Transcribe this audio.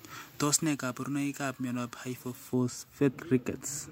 Tos ne kaborunoikap miondop Hypophosphatemic rickets